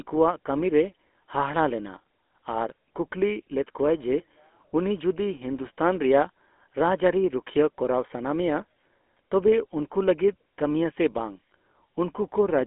ᱩᱱᱠᱩᱣᱟᱜ ᱠᱟᱹᱢᱤ ᱨᱮᱭ ᱦᱟᱦᱟᱲᱟ ᱞᱮᱱᱟ ᱟᱨ ᱠᱩᱠᱞᱤ ᱞᱮᱫᱠᱚᱣᱟᱭ ᱡᱮ ᱩᱱᱤ ᱡᱚᱫᱤ ᱦᱤᱱᱫᱩᱥᱛᱷᱟᱱ ᱨᱮᱭᱟᱜ ᱨᱟᱡᱽᱟᱹᱨᱤ ᱨᱩᱠᱷᱤᱭᱟᱹ ᱠᱚᱨᱟᱣ ᱥᱟᱱᱟ ᱢᱮᱭᱟ ᱛᱚᱵᱮ ᱩᱱᱠᱩ ᱞᱟᱹᱜᱤᱫ ᱠᱟᱹᱢᱤᱭᱟ ᱥᱮ ᱵᱟᱝᱺ ᱩᱱᱠᱩ ᱠᱚ ᱨᱟᱹᱡᱤ